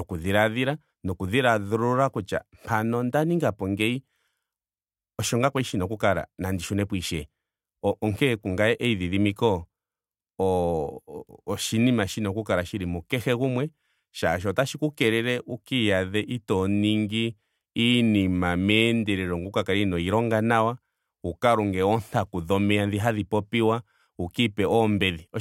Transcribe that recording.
lyoku dhiladhiladhila noku dhiladhulula kutya mpano onda ningapo ngeyi osho ngaa kwali shina okukala? Nandi shunepo ishewe. O- onkene kungame eidhidhmiko o- oshinima shina oku kala shili mukehe gumwe shaashi otashi ku keelele wukiiyadhe itoo ningi iinima meendelelo ngweye wu ka kale inooyi longa nawa wu ka lunge oontaku dhomeya dho hadhi popiwa wuka ipe ombedhi.